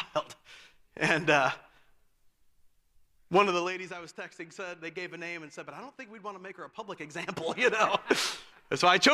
child? And uh, one of the ladies I was texting said, they gave a name and said, but I don't think we'd want to make her a public example, you know. so I chose